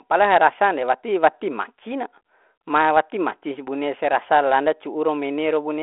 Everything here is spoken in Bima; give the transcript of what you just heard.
pala rasan de wati wati maci na ma wati maci sih bune se rasa landa cu'u ro mene ro